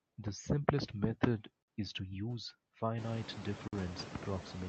The simplest method is to use finite difference approximations.